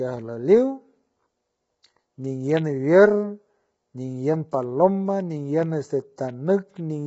ajlüliw ninguiün wiür ningiün paloma ninguiün este tanüc